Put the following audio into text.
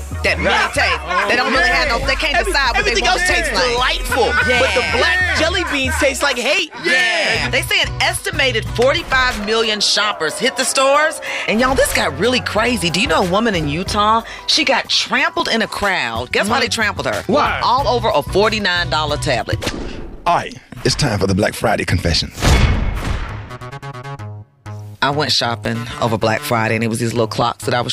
That really right. taste. Oh, they don't really have no. They can't Every, decide what everything they else tastes like. delightful, yeah. but the black jelly beans taste like hate. Yeah. yeah. They say an estimated 45 million shoppers hit the stores, and y'all, this got really crazy. Do you know a woman in Utah? She got trampled in a crowd. Guess why they trampled her? Why? All over a $49 tablet. All right, it's time for the Black Friday confession. I went shopping over Black Friday and it was these little clocks that I was